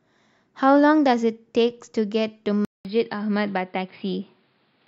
how long does it takes to get to Masjid Ahmad by taxi